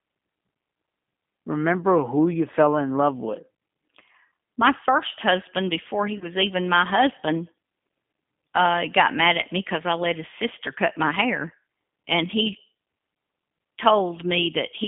remember who you fell in love with my first husband, before he was even my husband, uh, got mad at me because I let his sister cut my hair. And he told me that he